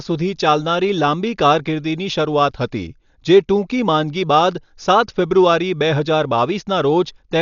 સુધી ચાલનારી લાંબી કારકીર્દીની શરૂઆત હતી, જે ટૂંકી માંદગી બાદ સાત ફેબ્રુઆરી, બે હજાર બાવીસના રોજ